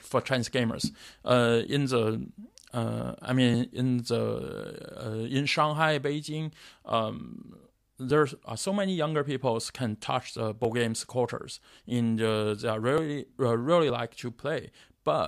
for Chinese gamers. Uh, in the uh, I mean, in the uh, in Shanghai, Beijing, um, are uh, so many younger people can touch the ball games quarters and uh, they really uh, really like to play but